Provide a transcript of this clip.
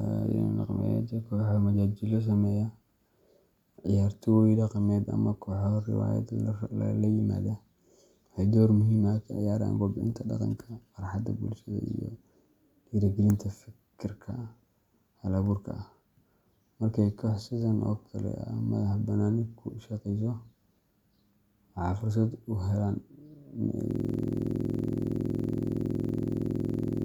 majaajilo sameeya, ciyaartooy dhaqameed, ama kooxo riwaayad la yimaada – waxay door muhiim ah ka ciyaaraan kobcinta dhaqanka, farxadda bulshada, iyo dhiirrigelinta fikirka hal-abuurka ah. Marka ay koox sidan oo kale ah madax-bannaani ku shaqeyso, waxay fursad u helaan in ay